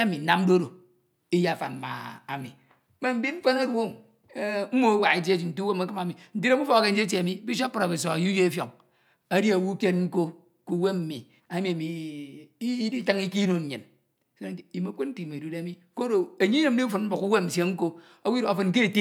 ami nnamde oro iyefan ma ami mme mbin mfen edu mmo esak eti eti ke uwem akin ami Nte idem ufọk eke ntetie mi, Bishop/professor U. U Effiong edi owu kied nko emi ami idi iditin inno. nnyin ọdọhọ nnyin. mkkud nte mo idude nu koro anye iyem ndino fin mbuk uwam nsie nko owu idọhọ fin ke ete